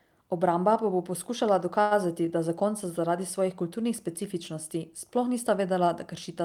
Obramba pa bo poskušala dokazati, da zakonca zaradi svojih kulturnih specifičnosti sploh nista vedela, da kršita